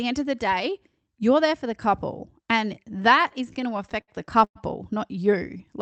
the end of the day, you're there for the couple, and that is going to affect the couple, not you.